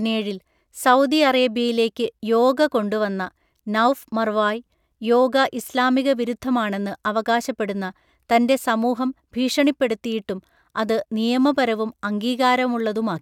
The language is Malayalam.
സൌദി അറേബ്യയിലേക്ക് യോഗ കൊണ്ടുവന്ന നൌഫ് മർവായ്, യോഗ ഇസ്ലാമിക വിരുദ്ധമാണെന്ന് അവകാശപ്പെടുന്ന തന്‍റെ സമൂഹം ഭീഷണിപ്പെടുത്തിയിട്ടും അത് നിയമപരവും അംഗീകാരമുള്ളതുമാക്കി.